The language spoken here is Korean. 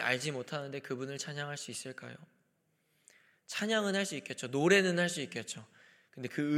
알지 못하는데 그분을 찬양할 수 있을까요? 찬양은 할 수 있겠죠. 노래는 할 수 있겠죠. 근데 그